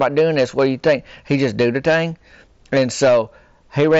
about doing this. What do you think? He just do the thing, and so he ran